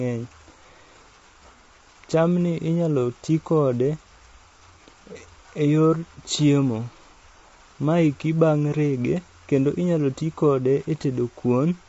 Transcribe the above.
mang'eny. Cham ni inyalo tii kode e yor chiemo. Maeki bang' rege, kendo inyalo tii kode e tedo kuon